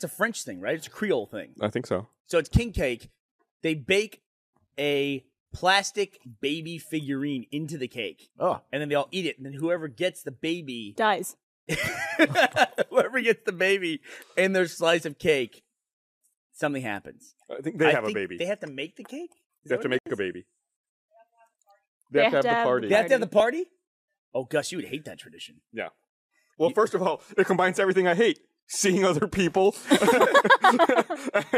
a French thing, right? It's a Creole thing. I think so. So it's king cake. They bake a plastic baby figurine into the cake, Oh, and then they all eat it. And then whoever gets the baby, Dies. whoever gets the baby in their slice of cake, something happens. I think they I have a baby. They have, to make the cake. Is have to make a baby. They, have, to have, have the party. They have to have the party? Oh, Gus, you would hate that tradition. Yeah. Well, first of all, it combines everything I hate seeing other people